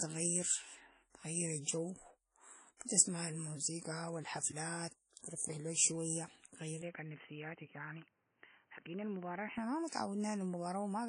تغير، تغير الجو و بتسمع الموسيقى و الحفلات ترفه ليك شوية، تغير ليك النفسياتك يعني، لكن المباراة نحن ما متعودين على المبارة و ما